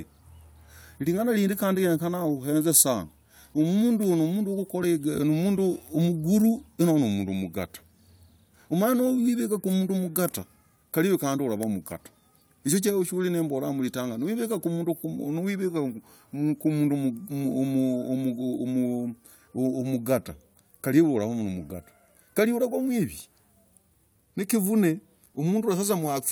ling'anah hindi yenyekena huwenz sanaa mnduu huyu nimnduu wakorah igasii nimnduu mguruu nombah nimnduu mgataa umanye naivukah kumnduu mgataa umekalii iv ulatangah kuvaa mgataa hichoo sulimbolah mlitah nuuivikaa kumnduu mnduu mguruu mnduu mgataa kali unyalah kuvaa mwivii nikivune sasa mnduu hulah sasa